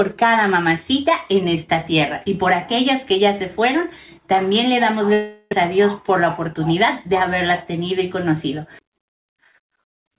por cada mamacita en esta tierra y por aquellas que ya se fueron. También le damos a Dios por la oportunidad de haberlas tenido y conocido.